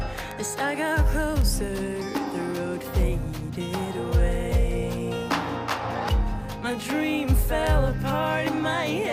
As I got closer, the road faded away. My dream fell apart in my